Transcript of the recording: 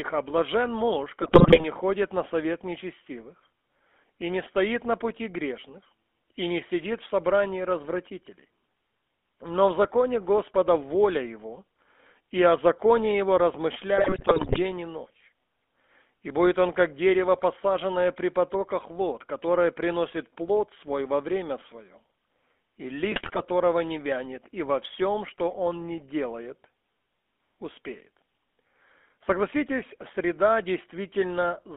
стиха. «Блажен муж, который не ходит на совет нечестивых, и не стоит на пути грешных, и не сидит в собрании развратителей. Но в законе Господа воля его, и о законе его размышляет он день и ночь. И будет он как дерево, посаженное при потоках вод, которое приносит плод свой во время своем и лист которого не вянет, и во всем, что он не делает, успеет. Согласитесь, среда действительно